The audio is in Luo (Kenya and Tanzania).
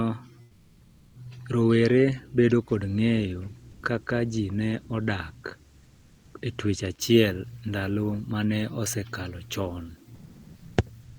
rowere bedo kod ng'eyo kaka jii ne odak e twech achiel ndalo mane osekalo chon.